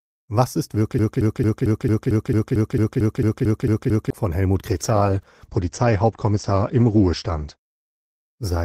Was ist wirklich von Helmut Krezahl, Polizeihauptkommissar im Ruhestand. Seit